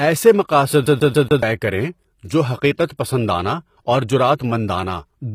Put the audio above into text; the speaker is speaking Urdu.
ایسے مقاصد طے کریں جو حقیقت پسندانہ اورجراٴت مندانہ